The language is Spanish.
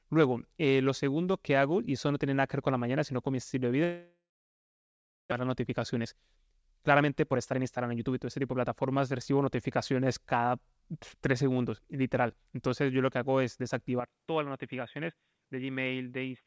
Luego, eh, lo segundo que hago, y eso no tiene nada que ver con la mañana, sino con mi estilo de vida, las notificaciones. Claramente, por estar en Instagram, en YouTube y todo ese tipo de plataformas, recibo notificaciones cada tres segundos, literal. Entonces, yo lo que hago es desactivar todas las notificaciones de Gmail, de Instagram,